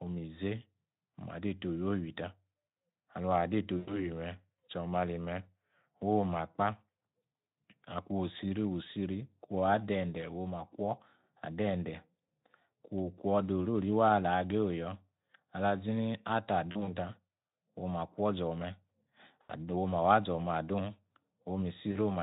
omizei omade’ta owowita, aluna’deta owowime zomealime, wuomakpa akuosiri, kuwadi ororiwa alagaye oyor alazini ata adon’ ta woma kwor zome, wama wazome wama